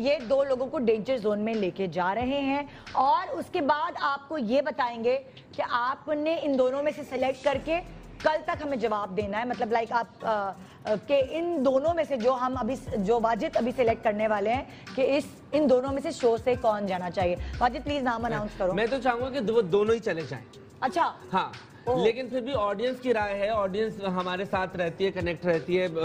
ये दो लोगों को डेंजर जोन में लेके जा रहे हैं और उसके बाद आपको ये बताएंगे कि आपने इन दोनों में से सिलेक्ट करके कल तक हमें जवाब देना है मतलब लाइक आप आ, के इन दोनों में से जो हम अभी जो वाजिद अभी सिलेक्ट करने वाले हैं कि इस इन दोनों में से शो से कौन जाना चाहिए वाजिद प्लीज नाम अनाउंस करो मैं तो चाहूंगा कि दो, दोनों ही चले जाए अच्छा हाँ लेकिन फिर भी ऑडियंस की राय है ऑडियंस हमारे साथ रहती है कनेक्ट रहती है